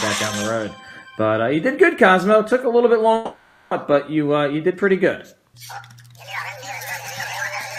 that down the road. But uh, you did good, Cozmo. It took a little bit longer thought, but you uh, you did pretty good.